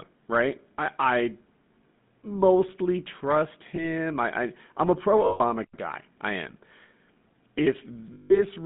right? I, I mostly trust him. I, I I'm a pro Obama guy. I am. If this